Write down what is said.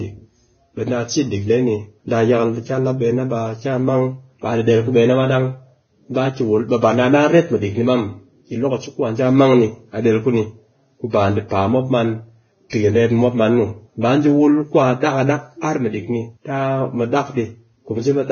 ɗik, ɓe daa cin duk dee ni, dee ni yakal a ki a lap be na, ɓe a ki a mang ɓe a del a del ku be na ma dang ba ki wul, be ba daa ret mɨ ɗik ma muw, yi lokaci ku di a ji a mang ni a del ku ni ku ba ɗi paa mop baa mop man, pikin reep ni mop man muw, ba ji wul ku a ɗak a ɗak ar mɨ ɗik ni, taa mop ɗak dɨ.